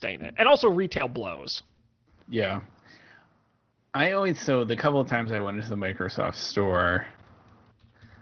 it. And also, retail blows. Yeah, I always so the couple of times I went into the Microsoft store,